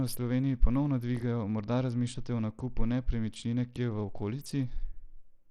v Sloveniji ponovno dvigajo, morda razmišljate o nakupu nepremičnine kje v okolici?